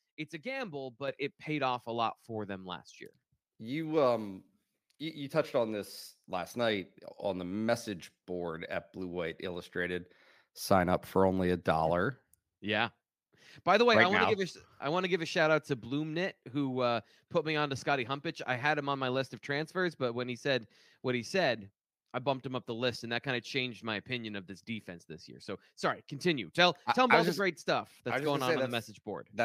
it's a gamble, but it paid off a lot for them last year. You um you, you touched on this last night on the message board at Blue White Illustrated. Sign up for only a dollar. Yeah. By the way, right I want to give a, I want to give a shout out to Bloomnit who uh, put me on to Scotty Humpich. I had him on my list of transfers, but when he said what he said, I bumped him up the list, and that kind of changed my opinion of this defense this year. So sorry, continue. Tell tell them all the great stuff that's going on on the message board.